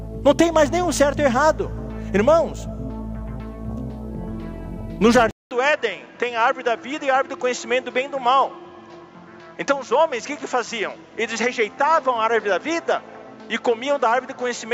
Não tem mais nenhum certo e errado. Irmãos, no jardim do Éden tem a árvore da vida e a árvore do conhecimento do bem e do mal. Então os homens, o que, que faziam? Eles rejeitavam a árvore da vida e comiam da árvore do conhecimento